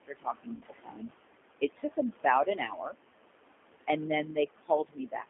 talking whole time. It took about an hour, and then they called me back